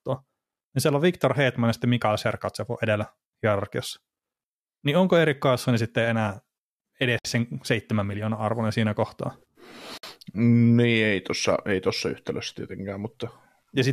Niin siellä on Viktor Heetman ja sitten Mikael Serkatsevo edellä hierarkiassa. Niin onko Erik Carson sitten enää edes sen 7 miljoonaa arvoinen siinä kohtaa? Niin, ei tuossa ei tossa yhtälössä tietenkään, mutta... Ja